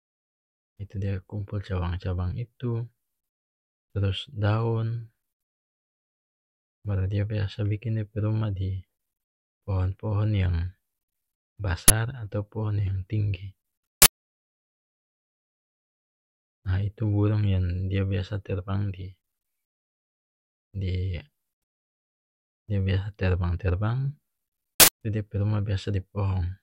itu dia kumpul cabang cabang itu trus daun baru dia biasa bikin dia pe rumah di pohon pohon yang basar atau pohon yang tinggi ah itu burung yang dia biasa terbang di di dia biasa terbang terbang itu dia pe rumah biasa di pohong